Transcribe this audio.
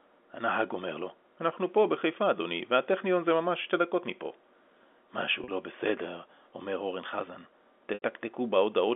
הנהג אומר לו, אנחנו פה בחיפה, אדוני, והטכניון זה ממש שתי דקות מפה. משהו לא בסדר, אומר אורן חזן. תתקתקו בהודעות